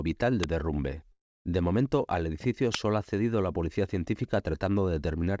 vital de derrumbe. De momento, al edificio solo ha cedido la policía científica tratando de determinar